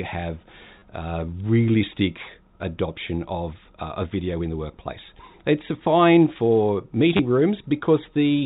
have uh, realistic adoption of uh, a video in the workplace. It's fine for meeting rooms because the